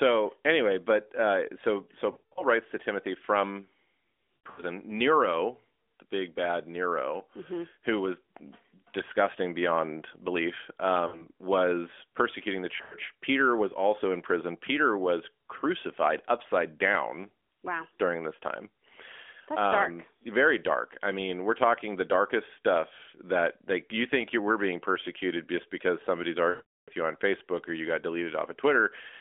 So anyway, but uh, so so Paul writes to Timothy from prison. Nero, the big bad Nero, mm-hmm. who was disgusting beyond belief, um, was persecuting the church. Peter was also in prison. Peter was crucified upside down. Wow. During this time. That's um, dark. Very dark. I mean, we're talking the darkest stuff that like you think you were being persecuted just because somebody's arguing with you on Facebook or you got deleted off of Twitter.